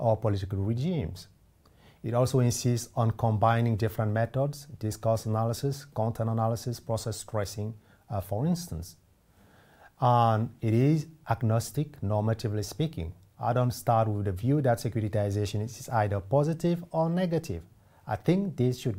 or political regimes. It also insists on combining different methods, discourse analysis, content analysis, process tracing, uh, for instance. And it is agnostic, normatively speaking. I don't start with the view that securitization is either positive or negative. I think this should